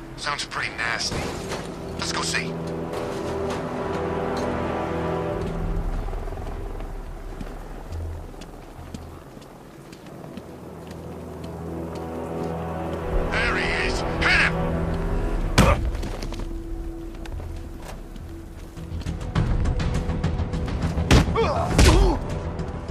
Sounds pretty nasty. Let's go see.